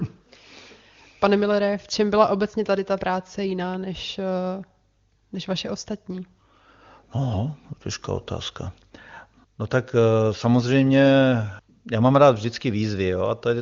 Pane Millere, v čem byla obecně tady ta práce jiná než, eh, než vaše ostatní? No, těžká otázka. No tak eh, samozřejmě, já mám rád vždycky výzvy, jo, a tady